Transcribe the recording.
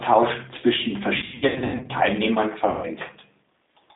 zwischen verschiedenen Teilnehmern verwendet.